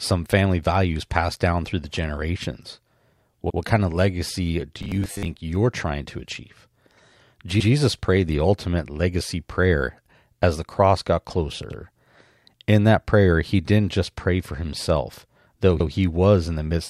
some family values passed down through the generations? What kind of legacy do you think you're trying to achieve? Jesus prayed the ultimate legacy prayer as the cross got closer. In that prayer, he didn't just pray for himself, though he was in the midst